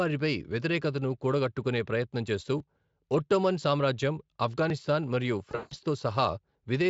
వారిపై వ్యతిరేకతను కూడగట్టుకునే ప్రయత్నం చేస్తూ, ఒట్టోమన్ సామ్రాజ్యం, ఆఫ్ఘనిస్తాన్ మరియు ఫ్రాన్స్తో సహా విదేశీ